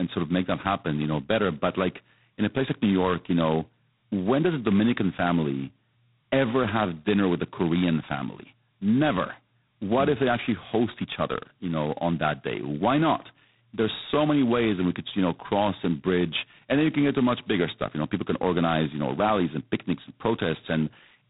and sort of make that happen, you know, better. But like in a place like New York, you know, when does a Dominican family ever have dinner with a Korean family? Never. What mm. if they actually host each other, you know, on that day? Why not? There's so many ways and we could, you know, cross and bridge. And then you can get to much bigger stuff. You know, people can organize, you know, rallies and picnics and protests and